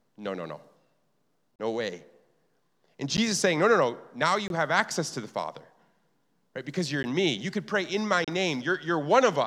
no, no, no. No way. And Jesus is saying, no, no, no. Now you have access to the Father, right? Because you're in me. You could pray in my name. You're, you're one of